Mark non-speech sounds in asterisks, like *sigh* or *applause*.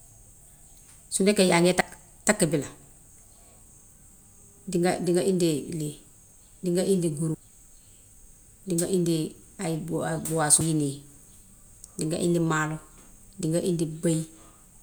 su nekkee yaa ngi takk bi la dinga dinga indi lii, dinag indi guro, dinga indi ay *hesitation* boisson yii nii, dinga indi maalo, dinga indi bëy,